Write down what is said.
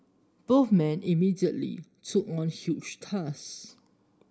both men immediately took on huge tasks